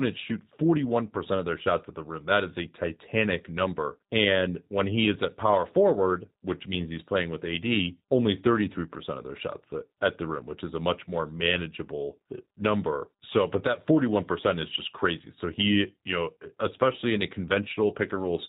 shoot 41% of their shots at the rim. That is a titanic number. And when he is at power forward, which means he's playing with AD, only 33% of their shots at the rim, which is a much more manageable uh, number. So, but that 41% is just crazy. So he, you know, especially in a conventional pick and roll